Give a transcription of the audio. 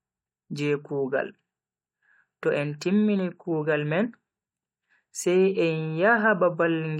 je kugal, to en timmini kugal men sai en yahal babal